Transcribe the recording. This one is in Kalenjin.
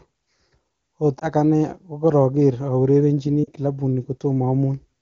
ot agane kokoroger ourereche kilabuni kotomo omuny.